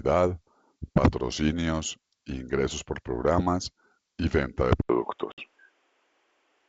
patrocinios, ingresos por programas y venta de productos.